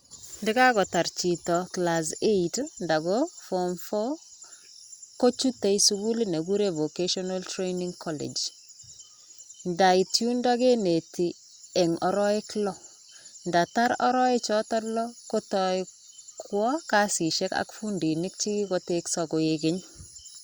Ndakakotar chito class eight anan ko form four kochute sukulit ne kikure vocational training college, ndait yundo keneti eng araek loo, ndatar araek choto loo kotoi kwoo kasisiek ak fundiinik che kikotekso koek keny.